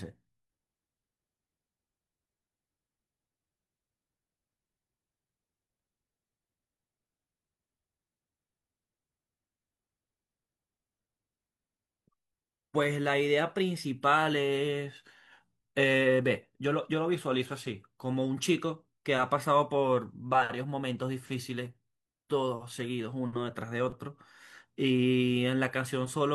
Pues la idea principal es, eh, ve, yo lo, yo lo visualizo así, como un chico que ha pasado por varios momentos difíciles, todos seguidos uno detrás de otro Y en la canción solo